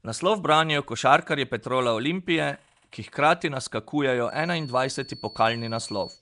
Naslov branijo košarkarji Petrola Olimpije, ki hkrati naskakujejo enaindvajseti pokalni naslov.